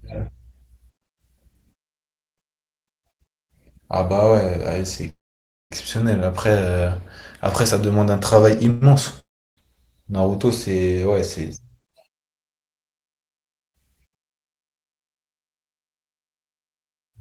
ah bah ouais, ouais, c'est exceptionnel. Après, euh, après, ça demande un travail immense. Naruto, c'est ouais, c'est